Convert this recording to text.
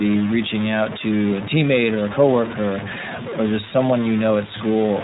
be reaching out to a teammate or a coworker or just someone you know at school